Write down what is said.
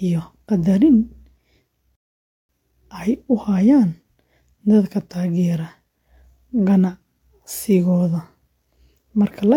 iyo qadarin ay u hayaan dadka taageera ganacsigooda. Marka la